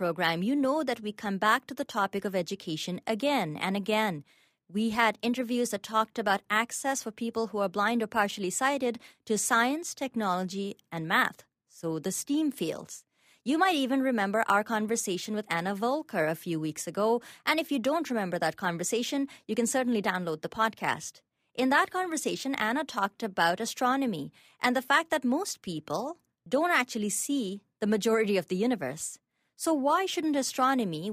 program, you know that we come back to the topic of education again and again. We had interviews that talked about access for people who are blind or partially sighted to science, technology, and math, so the STEAM fields. You might even remember our conversation with Anna Volker a few weeks ago, and if you don't remember that conversation, you can certainly download the podcast. In that conversation, Anna talked about astronomy and the fact that most people don't actually see the majority of the universe. So, why shouldn't astronomy,